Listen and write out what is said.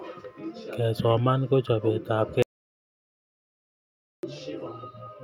kesoman ko chapet apkei